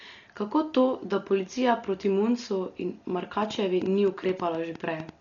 Kako to, da policija proti Muncu in Markačevi ni ukrepala že prej?